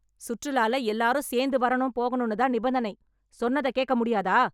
சுற்றுலால எல்லாரும் சேந்து வரணும் போகணும்னு தான நிபந்தனை. சொன்னத கேக்க முடியாதா?